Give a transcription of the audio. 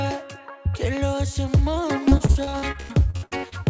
que lo hacemos nosotros.